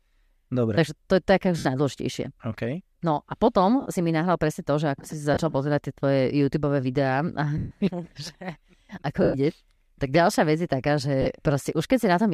Dobre. Takže to je také už najdôležitejšie. OK. No a potom si mi nahral presne to, že ako si začal pozerať tie tvoje YouTube videá, a, že, ako ideš, tak ďalšia vec je taká, že proste už keď si na tom